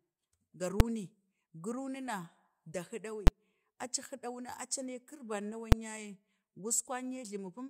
ga runi, gə run, na ta hidawe, aci hiɗawuna aca na kirban nawan yaye, guskwa ye jluma pum